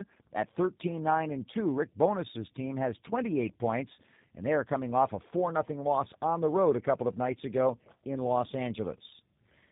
At 13 9 and 2, Rick Bowness's team has 28 points, and they are coming off a 4 0 loss on the road a couple of nights ago in Los Angeles.